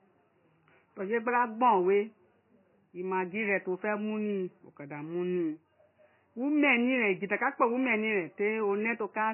oje we gba da gborou maggi re ti wo fe mu ni wo ka da mu ni umeni ren urun ti aka kpe lirneni ran o ne ti ka